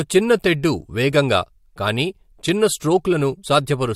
చిన్న తెడ్డు వేగంగా, కానీ చిన్న స్ట్రోక్లను సాధ్యపరుస్తుంది.